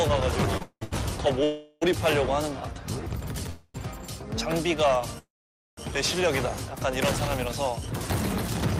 바꿔가가지고 더 몰입하려고 하는 것 같아요 장비가 내 실력이다. 약간 이런 사람이라서